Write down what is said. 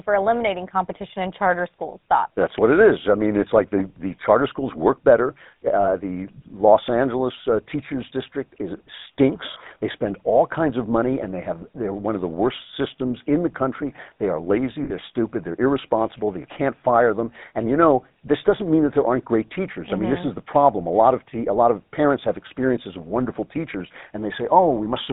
for eliminating competition in charter schools. Thoughts? That's what it is. I mean, it's like the, the charter schools work better. Uh, the Los Angeles uh, Teachers District is stinks. They spend all kinds of money, and they have they're one of the worst systems in the country. They are lazy. They're stupid. They're irresponsible. You can't fire them. And you know, this doesn't mean that there aren't great teachers. Mm-hmm. I mean, this mm-hmm. is the problem. A lot of te- a lot of parents have experiences of wonderful teachers, and they say, "Oh, we must